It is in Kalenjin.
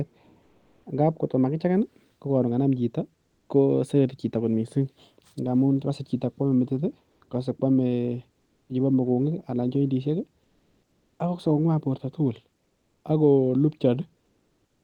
ngab kotkoma kichegen kosereti chito missing ngamun Kase chito ko ame metit ih, ame chointishek ih , akokase ko ng'uan borta tugul Ako lupchani